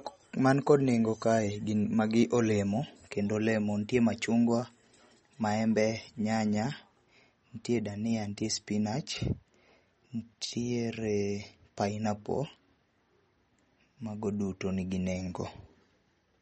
man kod neng'o kae gin, magi olemo kendo olemo nitie machungwa, maembe, nyanya, nitie dhania, nitie spinach, nitiere pineapple, mago duto nigi nengo